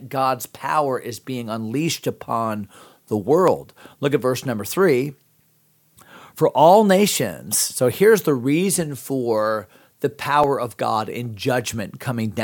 God's power is being unleashed upon the world. Look at verse number three for all nations. So here's the reason for the power of God in judgment coming